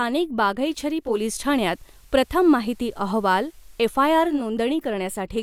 स्थानिक बाघैछरी पोलीस ठाण्यात प्रथम माहिती अहवाल एफआयआर नोंदणी करण्यासाठी